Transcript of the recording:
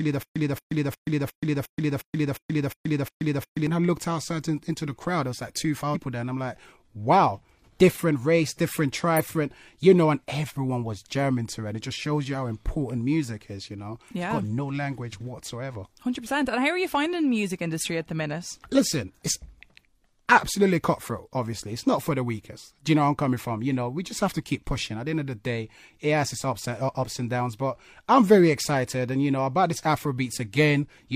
when I looked outside in, into the crowd, it was like 2,000 people there. And I'm like, wow, different race, different tribe, different, you know, and everyone was German to it. It just shows you how important music is, you know. Yeah. It's got no language whatsoever. 100%. And how are you finding music industry at the minute? Listen, it's absolutely cutthroat, obviously. It's not for the weakest. Do you know where I'm coming from? You know, we just have to keep pushing. At the end of the day, it has its ups and, uh, ups and downs, but I'm very excited. And, you know, about this Afrobeats again, you